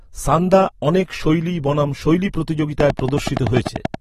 সান্দা অনেক শৈলী বনাম শৈলী প্রতিযোগিতায় প্রদর্শিত হয়েছে।